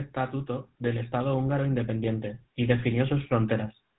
estatuto del Estado húngaro independiente y definió sus fronteras.